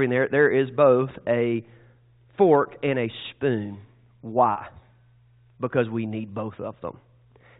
there, there is both a fork and a spoon. Why? Because we need both of them.